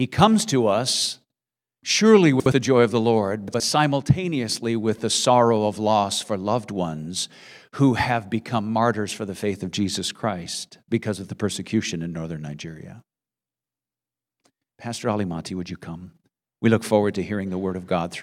comes to us surely with the joy of the Lord, but simultaneously with the sorrow of loss for loved ones who have become martyrs for the faith of Jesus Christ because of the persecution in northern Nigeria. Pastor Ali Mati, would you come? We look forward to hearing the word of God through